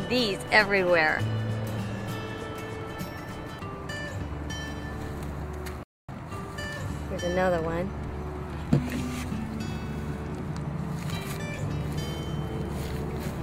these everywhere. There's another one.